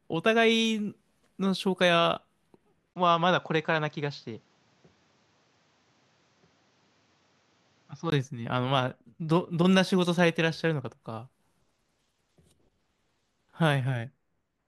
お互いの紹介は、はまだこれからな気がして。あそうですね。あの、まあ、ど、どんな仕事されてらっしゃるのかとか。はいはい。